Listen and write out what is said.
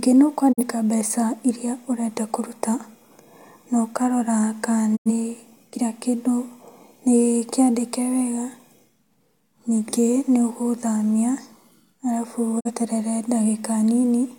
nĩũkwandĩka mbeca irĩa ũrenda kũruta. Na ũkarora kana kila kĩndũ nĩkĩandĩke wega, nĩngĩ nĩũgũthamia arabu weterere ndagĩka nini